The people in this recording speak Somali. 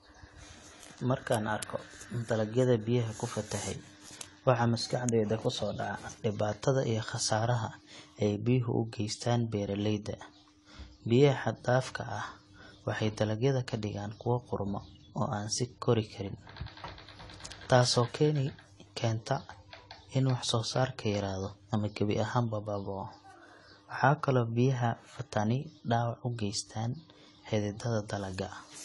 Marka aan arko dalagyada biyaha ku fatahay, waxa maskaxdayda ku soo dhaca dhibaatada iyo khasaaraha ay biyuhu u geystaan beeraleyda. Biyaha xad dhaafka ah waxay dalagyada ka dhigaan kuwo qudhma oo aan sii kori karin, taasoo keenta in wax soo saarku yaraado ama gebi ahaanba baaba’o. Waxaa kaloo biyaha fatani dhaawac u geystaan xididdada dalagga,